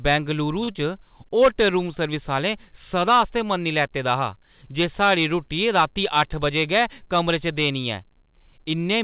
बंगलूरू च hotel room service आह्‌ले सदा आस्तै मन्नी लैते दा हा जे साढ़ी रुट्टी रातीं अट्ठ बजे गै कमरे च देनी ऐ। इ'न्नै